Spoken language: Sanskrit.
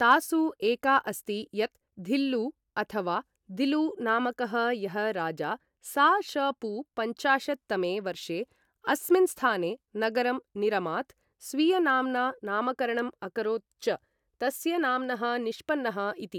तासु एका अस्ति, यत् धिल्लु अथवा दिलु नामकः यः राजा सा.श.पू.पञ्चाशत् तमे वर्षे अस्मिन् स्थाने नगरं निरमात् स्वीयनाम्ना नामकरणम् अकरोत् च, तस्य नाम्नः निष्पन्नः इति।